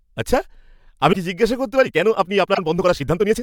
আচ্ছা। আমি কি জিজ্ঞাসা করতে পারি কেন আপনি আপনার বন্ধ করার সিদ্ধান্ত নিয়েছেন?